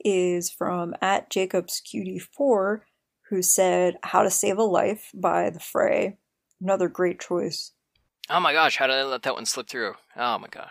is from at qd 4 who said How to Save a Life by The Fray. Another great choice. Oh my gosh, how did I let that one slip through? Oh my gosh.